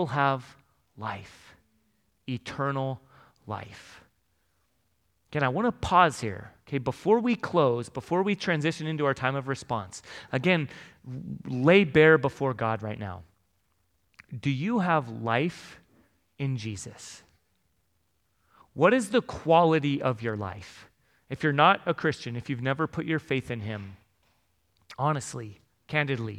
have life, eternal life. Again, I want to pause here, okay, before we close, before we transition into our time of response. Again, lay bare before God right now. Do you have life in Jesus? What is the quality of your life? If you're not a Christian, if you've never put your faith in Him, honestly, candidly,